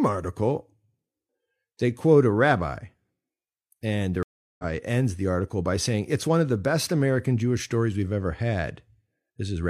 article, they quote a rabbi, and the rabbi ends the article by saying, It's one of the best American Jewish stories we've ever had. This is